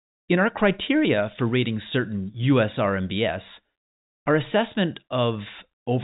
In our criteria for rating certain US RMBS, our assessment of over